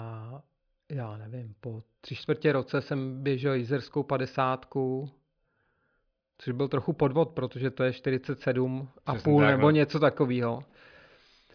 A já nevím, po tři čtvrtě roce jsem běžel jizerskou padesátku, což byl trochu podvod, protože to je 47 a půl nebo no. něco takového.